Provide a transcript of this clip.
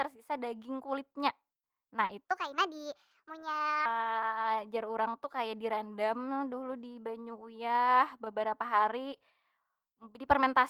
tersisa daging kulitnya. Nah itu kayna di, munnya jar urang tu kaya dirandam lo dahulu di banyu uyah, beberapa hari. Dipermentasi